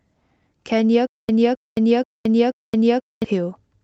Kenya Hill